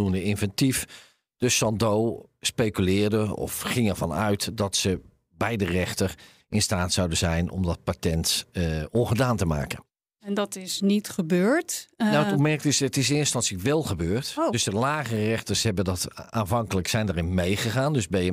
inventief. Dus Sandeau speculeerde of ging ervan uit dat ze bij de rechter in staat zouden zijn om dat patent eh, ongedaan te maken. En dat is niet gebeurd? Uh... Nou, het is, het is in eerste instantie wel gebeurd. Oh. Dus de lagere rechters hebben dat aanvankelijk zijn daarin meegegaan. Dus BMS